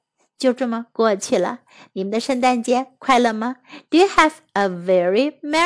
就这么过去了。你们的圣诞节快乐吗？Do you have a very merry